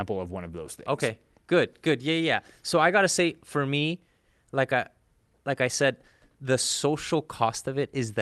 of one of those things. Okay. Good. Good. Yeah. Yeah. So I gotta say, for me, like I, like I said, the social cost of it is the